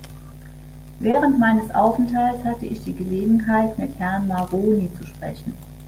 Während meines Aufenthaltes hatte ich die Gelegenheit, mit Herrn Maroni zu sprechen.